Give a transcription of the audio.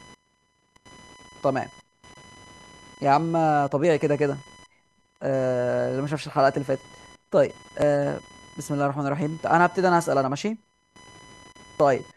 تمام يا عم طبيعي كده كده آه اللي ما شافش الحلقات اللي فاتت طيب آه بسم الله الرحمن الرحيم انا هبتدي انا هسأل انا ماشي طيب